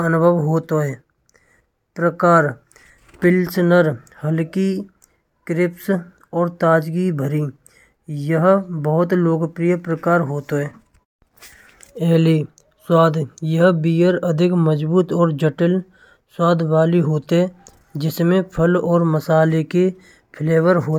अनुभव होतौ है। प्रकार व्हिलस्नर हल्की क्लिप्स और ताजगी भरी। यह बहुत लोकप्रिय प्रकार होतौ हैं। हेली स्वाद: यह बीयर मजबूत और जटिल वाली होत हैं। जिसमें फल और मसाले की फ्लेवर